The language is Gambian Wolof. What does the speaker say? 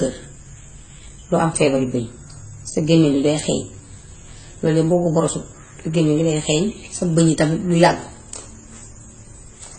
dëgër doo am feebaru bëñ. Sa gémmañ gi day xeeñ walla boo ko boroosut, sa gémmañ mu ngee xeeñ, sa bëñ yi tam mu yàqu.